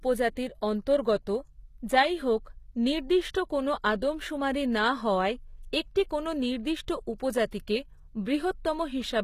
উপজাতির অন্তর্গত; যাইহোক, নির্দিষ্ট কোনও আদমশুমারি না হওয়ায় একটি কোনও নির্দিষ্ট উপজাতিকে বৃহত্তম হিসাবে